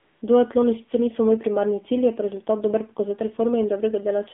Duatloni sicer niso moj primarni cilj, je pa rezultat dober pokazatelj forme in dobrega dela